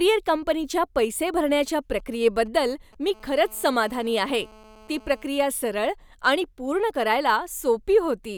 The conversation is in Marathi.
कुरिअर कंपनीच्या पैसे भरण्याच्या प्रक्रियेबद्दल मी खरंच समाधानी आहे. ती प्रक्रिया सरळ आणि पूर्ण करायला सोपी होती.